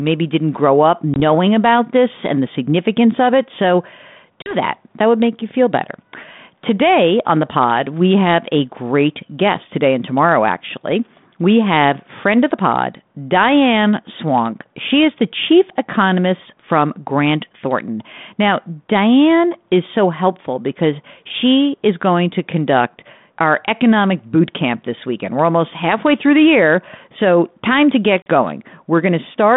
maybe didn't grow up knowing about this and the significance of it. So do that. That would make you feel better. Today on the pod, we have a great guest today and tomorrow, actually we have friend of the pod, Diane Swonk. She is the chief economist from Grant Thornton. Now, Diane is so helpful because she is going to conduct our economic boot camp this weekend. We're almost halfway through the year, so time to get going. We're going to start